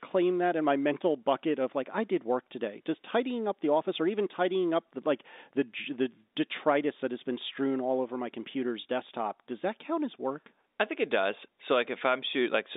claim that in my mental bucket of like I did work today? Does tidying up the office or even tidying up the like the the detritus that has been strewn all over my computer's desktop does that count as work? I think it does. So like if I'm shoot like so